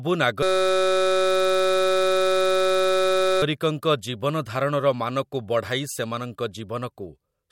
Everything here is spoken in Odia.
ନାଗରିକଙ୍କ ଜୀବନଧାରଣର ମାନକୁୁ ବଢ଼ାଇ ସେମାନଙ୍କ ଜୀବନକୁ